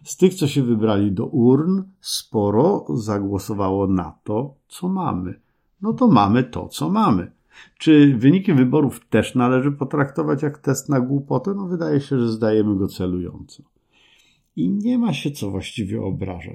Z tych, co się wybrali do urn, sporo zagłosowało na to, co mamy. No to mamy to, co mamy. Czy wyniki wyborów też należy potraktować jak test na głupotę? No wydaje się, że zdajemy go celująco. I nie ma się co właściwie obrażać